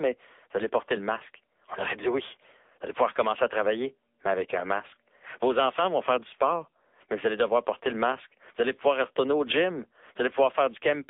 mais vous allez porter le masque. On aurait dit oui. Vous allez pouvoir commencer à travailler, mais avec un masque. Vos enfants vont faire du sport, mais vous allez devoir porter le masque. Vous allez pouvoir retourner au gym. Vous allez pouvoir faire du camping.